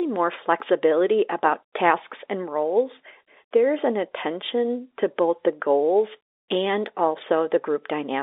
more flexibility about tasks and roles. There's an attention to both the goals and also the group dynamics.